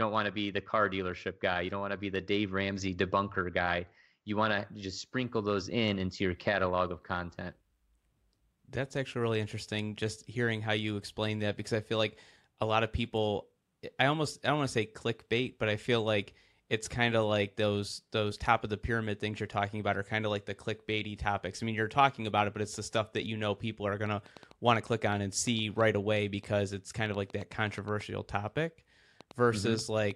don't want to be the car dealership guy you don't want to be the dave ramsey debunker guy you want to just sprinkle those in into your catalog of content that's actually really interesting just hearing how you explain that because i feel like a lot of people I almost I don't want to say clickbait, but I feel like it's kind of like those those top of the pyramid things you're talking about are kind of like the clickbaity topics. I mean, you're talking about it, but it's the stuff that you know people are gonna want to click on and see right away because it's kind of like that controversial topic versus mm-hmm. like